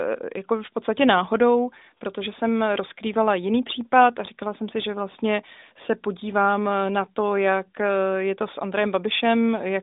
jako v podstatě náhodou, protože jsem rozkrývala jiný případ a říkala jsem si, že vlastně se podívám na to, jak e, je to s Andrejem Babišem, jaké